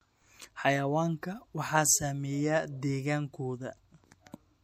Xayawaanka waxaa saameeya deegaankooda.